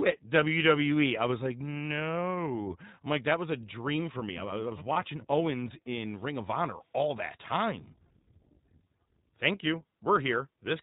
quit WWE. I was like, no. I'm like, that was a dream for me. I, was watching Owens in Ring of Honor all that time. Thank you. We're here. This